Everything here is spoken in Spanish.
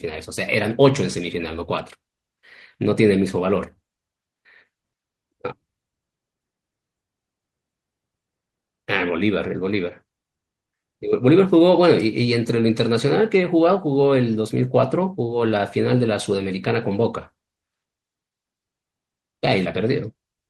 semifinales, o sea, eran ocho en semifinal, no cuatro. No tiene el mismo valor. Ah, el Bolívar, el Bolívar. Y Bo- Bolívar jugó, bueno, y, y entre lo internacional que he jugado, jugó el dos mil cuatro jugó la final de la Sudamericana con Boca. Ah, Y ahí la perdió.